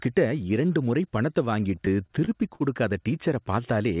என்கிட்ட இரண்டு முறை பணத்த வாங்கிட்டு திருப்பி கொடுக்காத டீச்சர பாத்தாலே